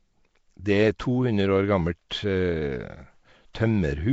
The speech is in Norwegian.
Det er et to hundre år gammelt tømmerhus.